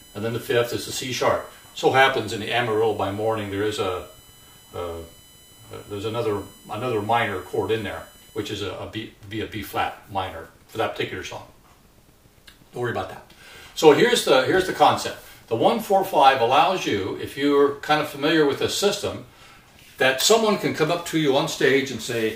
and then the fifth is the C sharp. So happens in the Amarillo by morning there is a there's another another minor chord in there, which is a, a B, be a B flat minor for that particular song. Don't worry about that. So here's the here's the concept. The 145 allows you, if you're kind of familiar with this system, that someone can come up to you on stage and say,